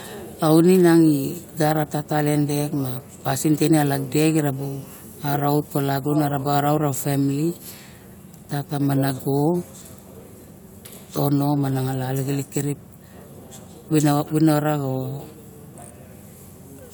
auni mian di gara tatalieng dek ma pasin dek ina alok dek araut bala gunon ka lok dek ka fanly ka tata ma nago ma tono mana nang lik kirip vinara